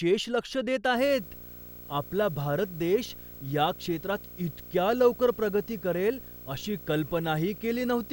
विशेष लक्ष देत आहेत! आपला भारत देश या क्षेत्रात इतक्या लवकर प्रगती करेल अशी कल्पनाही केली नव्हती